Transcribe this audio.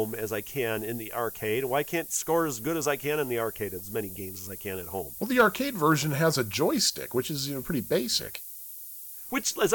as I can in the arcade. Why can't score as good as I can in the arcade, as many games as I can at home? Well, the arcade version has a joystick, which is you know pretty basic. Which, as